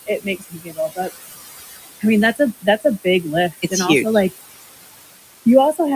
it makes me giggle. But I mean, that's a that's a big lift. It's and huge. also like you also have